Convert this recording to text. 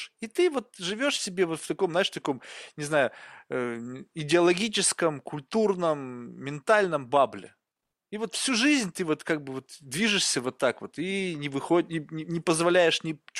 и ты вот живешь себе вот в таком, знаешь, таком, не знаю, э, идеологическом, культурном, ментальном бабле. И вот всю жизнь ты вот как бы вот движешься вот так вот и не выходишь, не, не позволяешь ни